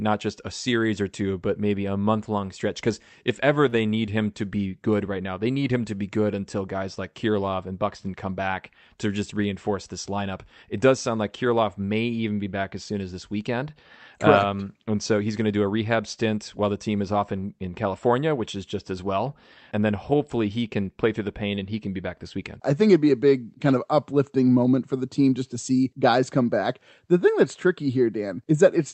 not just a series or two, but maybe a month long stretch. Because if ever they need him to be good right now, they need him to be good until guys like Kirilloff and Buxton come back to just reinforce this lineup. It does sound like Kirilloff may even be back as soon as this weekend. Um, and so he's going to do a rehab stint while the team is off in, in California, which is just as well. And then hopefully he can play through the pain and he can be back this weekend. I think it'd be a big kind of uplifting moment for the team just to see guys come back. The thing that's tricky here, Dan, is that it's